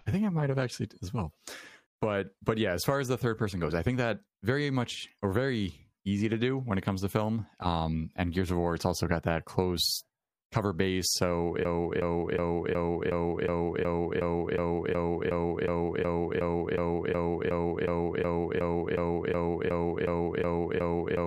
I think I might have actually as well but but yeah, as far as the third person goes, I think that very much or very easy to do when it comes to film. Um, and Gears of War, it's also got that close cover base, so it,